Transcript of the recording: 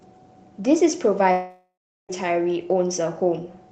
this is provided retiree owns a home